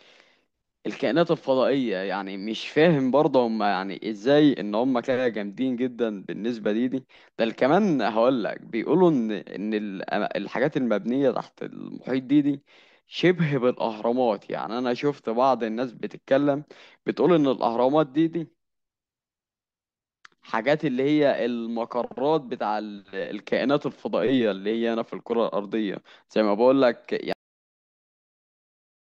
الكائنات الفضائيه يعني مش فاهم برضه هم يعني ازاي ان هم كده جامدين جدا بالنسبه دي دي بل كمان هقول لك بيقولوا ان ان ال- الحاجات المبنيه تحت المحيط دي دي شبه بالاهرامات يعني انا شفت بعض الناس بتتكلم بتقول ان الاهرامات دي دي حاجات اللي هي المقرات بتاع ال- الكائنات الفضائية اللي هي هنا في الكرة الأرضية زي ما بقول لك يعني الصور